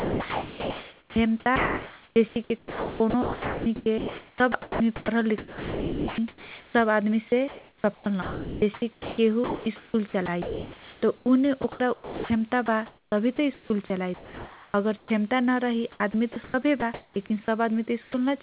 कहैसी कि क्षमता जैसे कौनो आदमीके, सब आदमी परल, लिखल रहैये, सब आदमी सफल न होइये । केहु स्कूल चलाइये तँ, ऊ क्षमता बा तभी तँ स्कूल चलाइये त । अगर क्षमता नरही तँ, आदमी तँ सभे बा लेकिन सब आदमी स्कूल न